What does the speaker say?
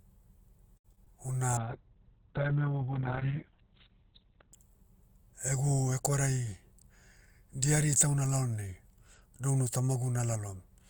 Una, taim ema bona hari, egu hekwarahi, diari itahuna laonei, dounu tamagu na laloam.